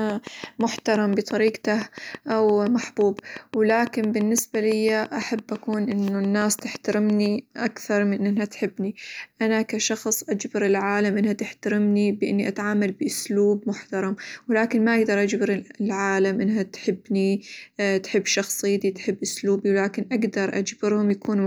محترم بطريقته، أو محبوب، ولكن بالنسبة ليا أحب أكون إنه الناس تحترمني أكثر من إنها تحبني، أنا كشخص أجبر العالم إنها تحترمني بإني أتعامل بأسلوب محترم، ولكن ما أقدر أجبر العالم إنها تحبني، تحب شخصيتي، تحب أسلوبي، ولكن أقدر أجبرهم يكونوا